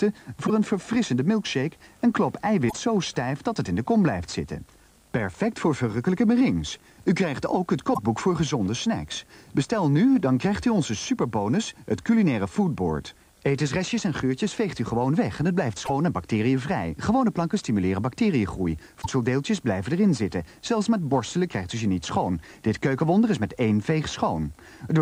voor een verfrissende milkshake... en klop eiwit zo stijf dat het in de kom blijft zitten. Perfect voor verrukkelijke merings. U krijgt ook het kookboek voor gezonde snacks. Bestel nu, dan krijgt u onze superbonus, het culinaire foodboard... Etensrestjes en geurtjes veegt u gewoon weg en het blijft schoon en bacteriënvrij. Gewone planken stimuleren bacteriëngroei. Voedseldeeltjes blijven erin zitten. Zelfs met borstelen krijgt u ze niet schoon. Dit keukenwonder is met één veeg schoon. Door